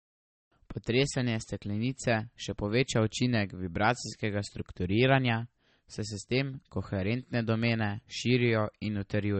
Potresanje steklenice še poveča učinek vibracijskega strukturiranja, saj se s tem koherentne domene širijo in utrjujejo.